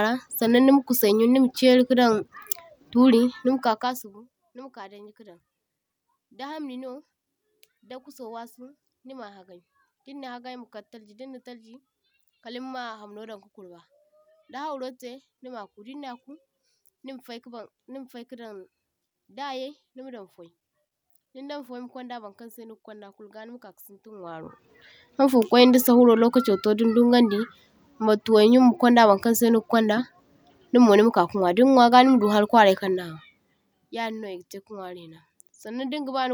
sannaŋ nima kusay yun, ni ma chairi kadan turi, nima ka ka sugu nima ka danji kadaŋ. Da hamnino, da kuso wasu nima hagay, din na hagay kal tarji, diŋ na tarji kala nima hawro dan ka kurbah, dahawro tay, nima ku din na ku nima fay kadan nima fay kadan, da’yay nima dan fay, diŋ daŋ fay makwanda burkan sai niga kwanda, kulu ganima ka kasintiŋ nwaro. Hanfo kwayne, da sahur locacho toa din dungandi, ma tuwayyun, makwanda wankan sai niga kwanda nimmo nima ka ka nwa, din nwa ga nimadu hari kwaray kannihaŋ, yadin no e gatay ka nwari hina. Sannan dingaba ni